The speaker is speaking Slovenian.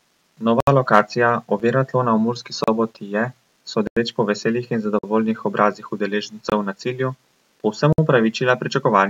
Nova lokacija oviratlona v Murski Soboti je, sodeč po veselih in zadovoljnih obrazih udeležencev na cilju, povsem upravičila pričakovanja